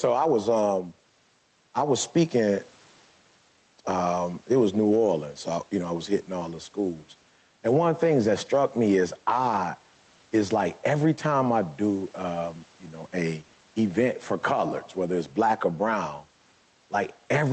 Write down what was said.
so I was um, I was speaking. Um, it was New Orleans. So I, you know, I was hitting all the schools. And one of the things that struck me is I is like every time I do, um, you know, a event for coloreds, whether it's black or brown, like every